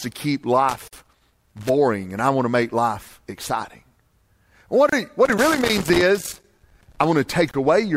to keep life boring, and I want to make life exciting. What it, what it really means is, I want to take away your